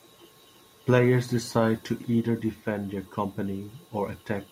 Players decide to either defend their company or attack